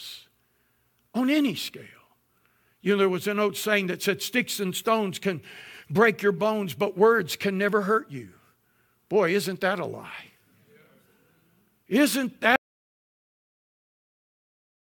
us on any scale. You know, there was an old saying that said, Sticks and stones can break your bones, but words can never hurt you. Boy, isn't that a lie? Isn't that